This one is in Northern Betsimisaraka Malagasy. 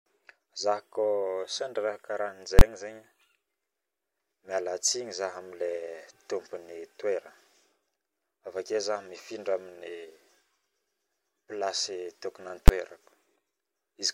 Zaho ko sendra raha karahajegny zaigny e mialatsigny zaha amlay tompony toeragna avakeo zaho mifindra aminy place tokony antoerako izy